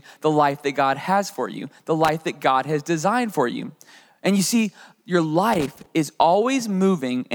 the life that God has for you, the life that God has designed for you. And you see, your life is always moving